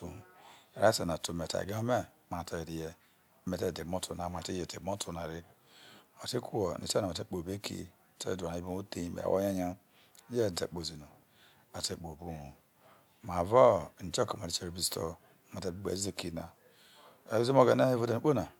awoo nice na te ome te aye me ma te gbe ne me te da malt na no mate ku ugho ha wha kpobo eki mate de eware no mare ro the ebe me worie nya oje de kpozi no mate kpobo uwou me avo eno ikio ko ma te kpobo isto ma te be gbe ze ekina evao uzeme oghene evao ode no ukpona